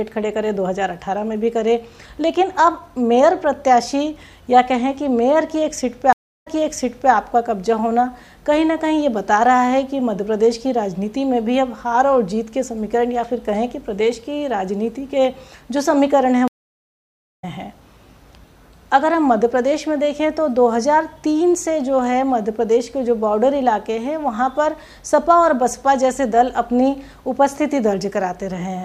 खड़े करे 2018 में भी करे लेकिन अब मेयर प्रत्याशी या कहें कि मेयर की एक सीट पे आपका कब्जा होना कहीं ना कहीं ये बता रहा है कि मध्य प्रदेश की राजनीति में भी अब हार और जीत के समीकरण या फिर कहें कि प्रदेश की राजनीति के जो समीकरण हैं हैं अगर हम मध्य प्रदेश में देखें तो 2003 से जो है मध्य प्रदेश के जो बॉर्डर इलाके हैं वहाँ पर सपा और बसपा जैसे दल अपनी उपस्थिति दर्ज कराते रहे